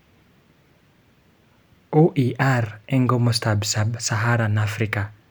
OER eng komostab Sub-Saharan Afrika